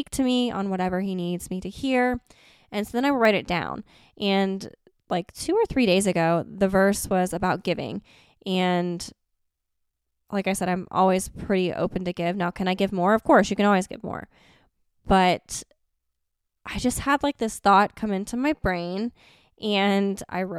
to me on whatever He needs me to hear. And so then I write it down. And like two or three days ago, the verse was about giving. And like I said, I'm always pretty open to give. Now, can I give more? Of course, you can always give more. But I just had like this thought come into my brain and I wrote